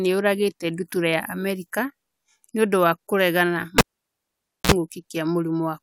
nĩ yũragĩte ndutura ya Amerika 'nĩ ũndũ wa kũregana kĩngũki kia mũrimũ wa